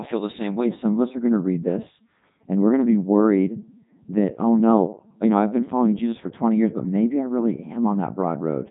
feel the same way. Some of us are going to read this and we're going to be worried that, oh no, you know, I've been following Jesus for 20 years, but maybe I really am on that broad road.